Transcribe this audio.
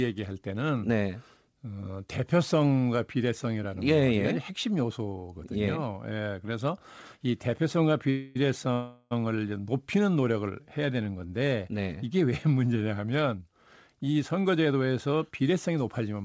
얘기할 때는 네. 어, 대표성과 비례성이라는 예, 예. 핵심 요소거든요. 예. 예. 그래서 이 대표성과 비례성을 높이는 노력을 해야 되는 건데 네. 이게 왜 문제냐 하면 이 선거제도에서 비례성이 높아지면